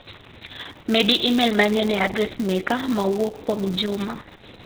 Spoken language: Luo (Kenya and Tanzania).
Medi imel manyien e adres meka ma owuok kuom Juma.